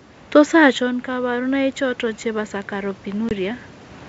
Tos achon kabarunaik choton chebo Saccharopinuria ?